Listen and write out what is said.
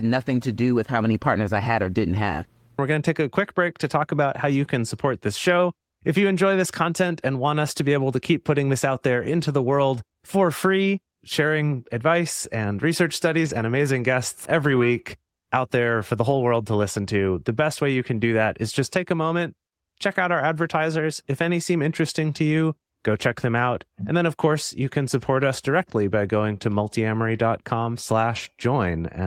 nothing to do with how many partners I had or didn't have. We're going to take a quick break to talk about how you can support this show. If you enjoy this content and want us to be able to keep putting this out there into the world for free, sharing advice and research studies and amazing guests every week out there for the whole world to listen to, the best way you can do that is just take a moment, check out our advertisers. If any seem interesting to you, go check them out. And then, of course, you can support us directly by going to multiamory.com slash join and